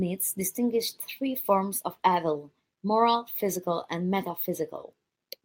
distinguishes three forms of evil: moral, physical, and metaphysical.